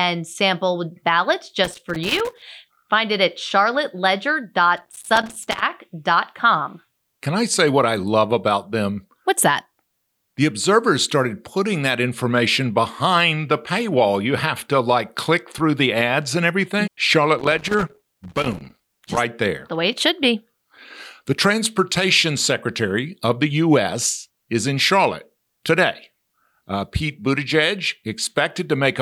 and sample ballots just for you. Find it at charlotteledger.substack.com. Can I say what I love about them? What's that? the observers started putting that information behind the paywall. You have to like click through the ads and everything. Charlotte Ledger, boom, Just right there. The way it should be. The transportation secretary of the U.S. is in Charlotte today. Uh, Pete Buttigieg expected to make a